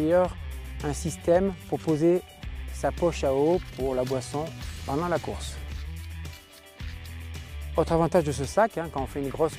un système pour poser sa poche à eau pour la boisson pendant la course. Autre avantage de ce sac, hein, quand on fait une grosse